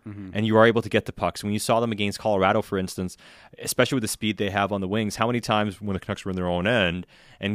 mm-hmm. and you are able to get the pucks. When you saw them against Colorado, for instance, especially with the speed they have on the wings, how many times when the Canucks were in their own end and